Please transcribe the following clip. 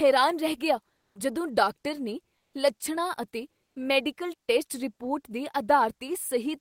ਹੈਰਾਨ ਰਹਿ ਗਿਆ ਜਦੋਂ ਡਾਕਟਰ ਨੇ ਲੱਛਣਾਂ ਅਤੇ ਮੈਡੀਕਲ ਟੈਸਟ ਰਿਪੋਰਟ ਦੇ ਅਧਾਰ 'ਤੇ ਸਹੀ